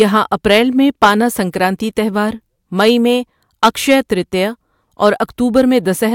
یہاں اپریل میں پانا سنکرانتی تہوار، مئی میں اکشیا ترتیا اور اکتوبر میں دسہرا